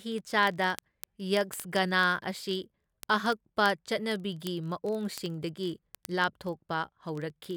ꯆꯍꯤꯆꯥꯗ ꯌꯛꯁꯒꯥꯅꯥ ꯑꯁꯤ ꯑꯍꯛꯄ ꯆꯠꯅꯕꯤꯒꯤ ꯃꯑꯣꯡꯁꯤꯡꯗꯒꯤ ꯂꯥꯞꯊꯣꯛꯄ ꯍꯧꯔꯛꯈꯤ꯫